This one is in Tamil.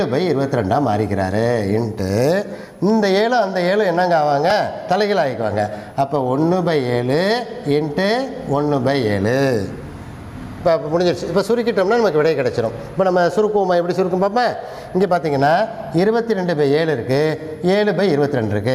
பை இருபத்தி ரெண்டாக மாறிக்கிறாரு இன்ட்டு இந்த ஏழு அந்த ஏழு என்னங்க ஆவாங்க தலைகீழ் ஆகிக்குவாங்க அப்போ ஒன்று பை ஏழு இன்ட்டு ஒன்று பை ஏழு இப்போ முடிஞ்சிடுச்சு இப்போ சுருக்கிட்டோம்னா நமக்கு விடை கிடச்சிரும் இப்போ நம்ம சுருக்குவோமா எப்படி சுருக்கும் பார்ப்பேன் இங்கே பார்த்தீங்கன்னா இருபத்தி ரெண்டு பை ஏழு இருக்குது ஏழு பை இருபத்தி ரெண்டு இருக்குது